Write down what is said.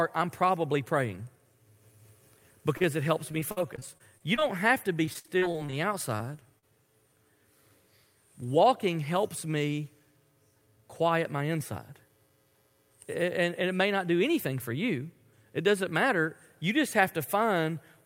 I'm probably praying because it helps me focus. You don't have to be still on the outside. Walking helps me quiet my inside. And, and it may not do anything for you, it doesn't matter. You just have to find